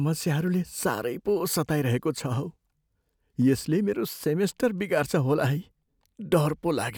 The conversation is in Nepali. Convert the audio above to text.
समस्याहरूले साह्रै पो सताइरहेको छ हौ। यसले मेरो सेमेस्टर बिगार्छ होला है। डर पो लाग्यो।